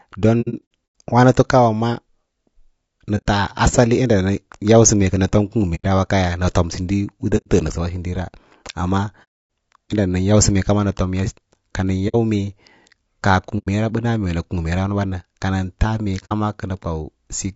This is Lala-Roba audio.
don wa nəto kama maa nə taa asali yadda nən yau mee kam kənəfom kung meera wânowâ nəfom hindi u kuɗan təə nəə ware hindira, amma yadda nən yausə mee kama nə tomyâ ka nən yau mee kaa kung meera ɓəna mee nə kung meera nanə ka nən taa mee kənə kwau